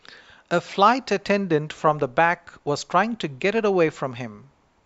a flight attendant from the back was trying to get it away from him